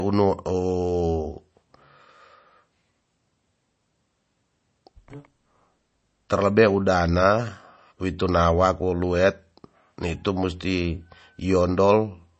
unu u terlebe udana wi tunawak wuluet nitu musti yondol